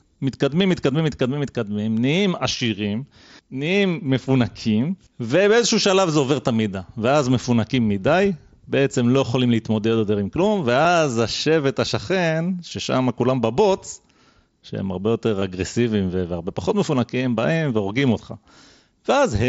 מתקדמים, מתקדמים, מתקדמים, מתקדמים, נהיים עשירים, נהיים מפונקים, ובאיזשהו שלב זה עובר את המידה. ואז מפונקים מדי, בעצם לא יכולים להתמודד יותר עם כלום, ואז השבט השכן, ששם כולם בבוץ, שהם הרבה יותר אגרסיביים והרבה פחות מפונקים, באים והורגים אותך. ואז הם